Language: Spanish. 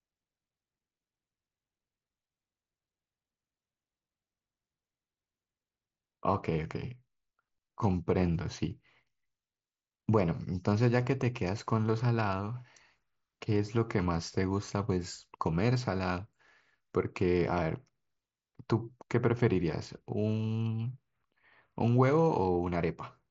ok, ok, comprendo, sí. Bueno, entonces ya que te quedas con lo salado, ¿qué es lo que más te gusta, pues, comer salado? Porque, a ver, ¿tú qué preferirías? ¿Un, un huevo o una arepa?